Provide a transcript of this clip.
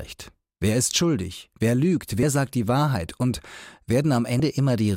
Unrecht. Wer ist schuldig? Wer lügt? Wer sagt die Wahrheit? Und werden am Ende immer die